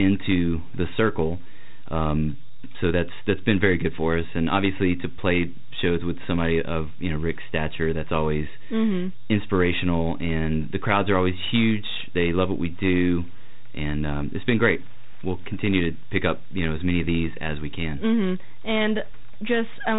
into the circle. Um, so that's that's been very good for us. And obviously, to play shows with somebody of you know Rick's stature, that's always mm-hmm. inspirational. And the crowds are always huge. They love what we do, and um, it's been great. We'll continue to pick up you know as many of these as we can. Mm-hmm. And just I